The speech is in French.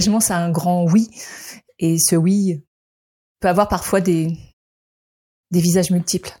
c'est un grand oui. Et ce oui peut avoir parfois des, des visages multiples.